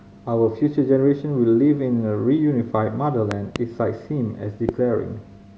our future generation will live in a reunified motherland it cites him as declaring